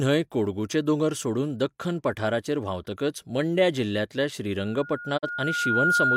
न्हंय कोडगूचे दोंगर सोडून दख्खन पठाराचेर व्हांवतकच मंड्या जिल्ल्यांतल्या श्रीरंगपटणांत आनी शिवनसमुद्रांत